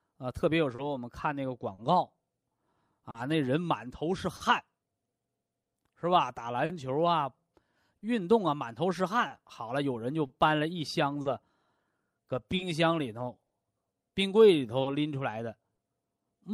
啊，特别有时候我们看那个广告，啊，那人满头是汗，是吧？打篮球啊，运动啊，满头是汗。好了，有人就搬了一箱子，搁冰箱里头、冰柜里头拎出来的。